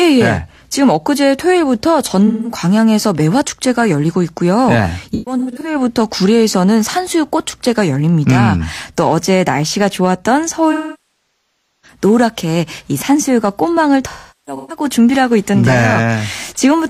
예. 네. 지금 엊그제 토요일부터 전남 광양에서 매화축제가 열리고 있고요. 네. 이번 주 토요일부터 구례에서는 산수유 꽃축제가 열립니다. 음. 또 어제 날씨가 좋았던 서울 노랗게 이 산수유가 꽃망을 터뜨리려고 하고 준비를 하고 있던데요. 네. 지금부터가